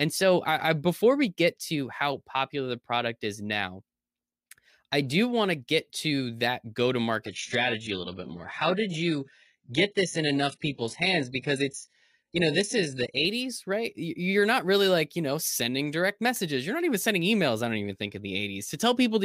And so, I, I before we get to how popular the product is now, I do want to get to that go to market strategy a little bit more. How did you get this in enough people's hands? Because it's, you know, this is the 80s, right? You're not really like, you know, sending direct messages. You're not even sending emails, I don't even think, in the 80s to tell people to